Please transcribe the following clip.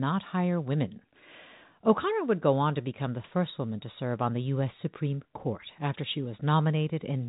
not hire women. O'Connor would go on to become the first woman to serve on the U.S. Supreme Court after she was nominated in